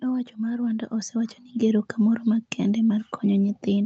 owacho mar Rwanda osewacho ni gero kamoro makende mar konyo nyithindo